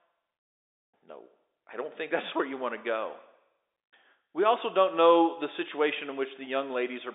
No, I don't think that's where you want to go. We also don't know the situation in which the young ladies are